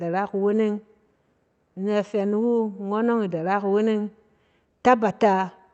ra kuweneng, na fɛ ni wu, ngɔn ɔng da ra kuweneng, tabata